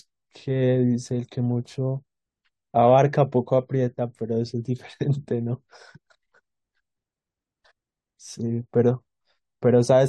que dice el que mucho abarca, poco aprieta, pero eso es diferente, ¿no? Sí, pero, pero sabes